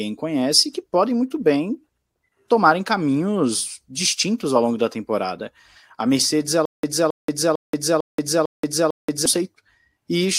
conhece e que podem muito bem tomarem caminhos distintos ao longo da temporada. A Mercedes ela conceito e